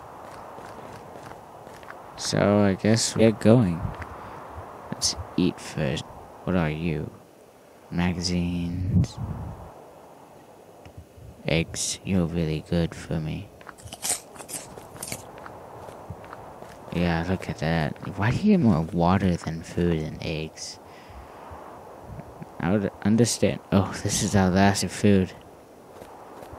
So I guess we get going. Let's eat first, What are you? Magazines. Eggs, you're really good for me. Yeah, look at that. Why do you get more water than food and eggs? I would understand. Oh, this is our last of food.